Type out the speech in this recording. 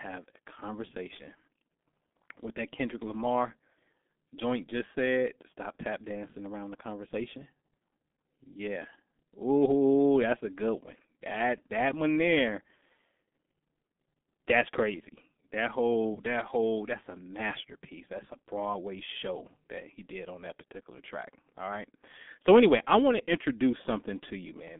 have a conversation with that kendrick lamar Joint just said, stop tap dancing around the conversation. Yeah. Ooh, that's a good one. That that one there. That's crazy. That whole that whole that's a masterpiece. That's a Broadway show that he did on that particular track. All right. So anyway, I want to introduce something to you, man.